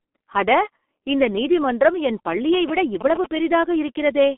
அட, இந்த நீதிமன்றம் என் பள்ளியை விட இவ்வளவு பெரிதாக இருக்கிறதே!